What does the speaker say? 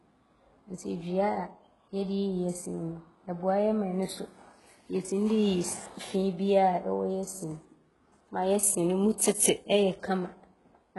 nti dua a yɛde yiyi yɛ se mu no, ɔboa yɛ ma yɛtim de yiyi fii biaa ɔwɔ yɛ se mNu ma yɛ se no mu tete yɛ kama ma